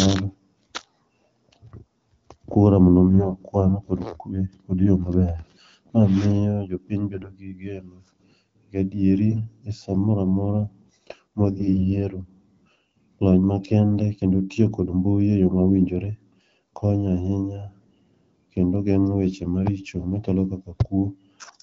kura mondo mi okwan kod yo maber, ma miyo jopiny bedo gi geno gi adieri saa moro amora ma wadhi e yiero lony makende kendo tiyo kod mbui eyoo mowinjore konyo ahinya kendo geng'o weche maricho machalo kaka kuo